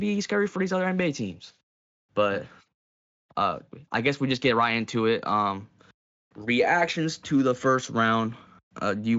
be scary for these other NBA teams. But uh, I guess we just get right into it. Um, reactions to the first round. Uh, do you